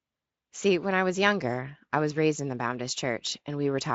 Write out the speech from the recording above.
See, when I was younger, I was raised in the Baptist church and we were taught